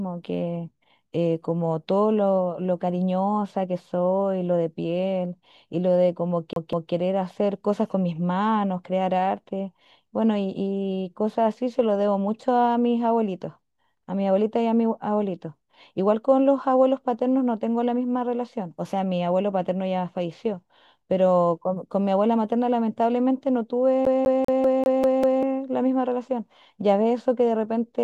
que eh, como todo lo, lo cariñosa que soy, lo de piel, y lo de como querer hacer cosas con mis manos, crear arte, bueno, y, y cosas así se lo debo mucho a mis abuelitos, a mi abuelita y a mi abue- abuelito. Igual con los abuelos paternos no tengo la misma relación, o sea, mi abuelo paterno ya falleció, pero con, con mi abuela materna lamentablemente no tuve la misma relación. Ya ves eso que de repente